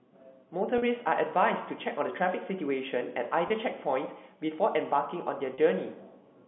motorists are advised to check on the traffic situation at either checkpoint before embarking on their journey